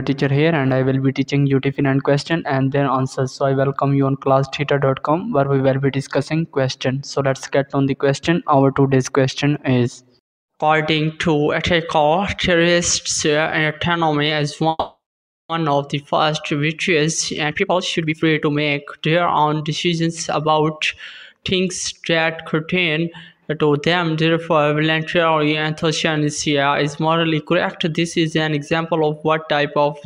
teacher here and I will be teaching you different question and their answers so I welcome you on classtheta.com where we will be discussing question so let's get on the question our today's question is According to ethical theorists' autonomy is one of the first virtues and people should be free to make their own decisions about things that contain to them, therefore, voluntary euthanasia is morally correct. This is an example of what type of